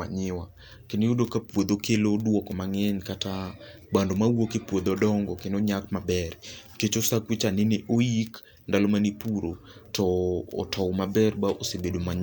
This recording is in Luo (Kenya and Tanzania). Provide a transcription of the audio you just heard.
manyiwa kendo iyudo ka puodho kelo duoko mang'eny kata bando mawuok e puodho dongo kendo nyak maber nikech osakwe cha ne oyik ndalo mane ipuro to otow maber mobedo